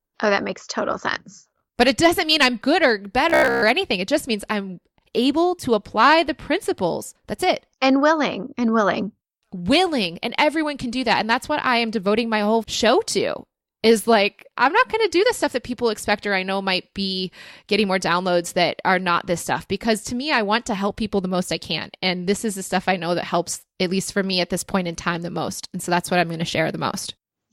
Oh, that makes total sense. But it doesn't mean I'm good or better or anything. It just means I'm able to apply the principles. That's it. And willing, and willing willing and everyone can do that and that's what i am devoting my whole show to is like i'm not going to do the stuff that people expect or i know might be getting more downloads that are not this stuff because to me i want to help people the most i can and this is the stuff i know that helps at least for me at this point in time the most and so that's what i'm going to share the most